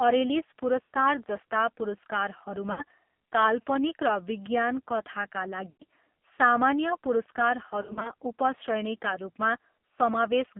Aurealis पुरस्कार जस्ता पुरस्कारहरूमा काल्पनिक र विज्ञान कथाका लागि सामान्य पुरस्कारहरूमा उपश्रेणीका रूपमा समावेश